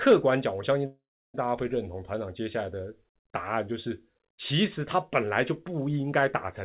客观讲，我相信大家会认同团长接下来的答案，就是其实他本来就不应该打成